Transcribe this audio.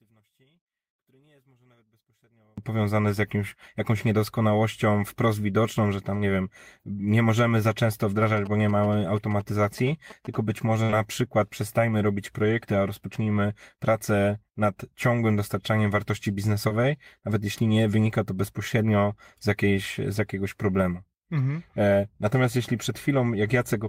efektywności, który nie jest może nawet bezpośrednio powiązany z jakimś, jakąś niedoskonałością wprost widoczną, że tam, nie wiem, nie możemy za często wdrażać, bo nie mamy automatyzacji, tylko być może na przykład przestajmy robić projekty, a rozpocznijmy pracę nad ciągłym dostarczaniem wartości biznesowej, nawet jeśli nie wynika to bezpośrednio z, jakiejś, z jakiegoś problemu. Mhm. E, natomiast jeśli przed chwilą, jak Jacek